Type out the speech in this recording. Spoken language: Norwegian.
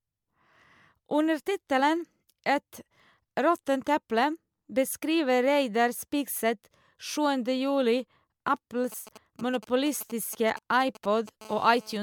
Under tittelen «Et råttent eple» beskriver Reidar Spigseth 7. juli Apples monopolistiske iPod- og